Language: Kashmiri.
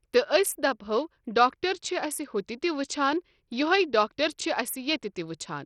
تہٕ أسی دَپہَو ڈآکر چِھِ اَسہِ ہُتہِ تہِ وٕچھان یِہٕے ڈاکٹر چھِ اَسہِ ییٚتہِ وُچھان۔